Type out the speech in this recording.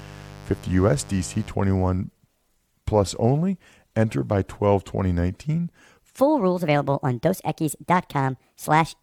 50 US DC 21 plus only. Enter by 12 2019. Full rules available on dosequis.com slash